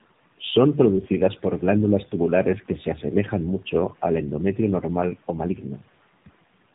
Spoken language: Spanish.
Son producidas por glándulas tubulares que se asemejan mucho al endometrio normal o maligno.